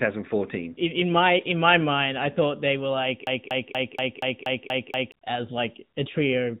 2014. In, in my in my mind, I thought they were like as like a trio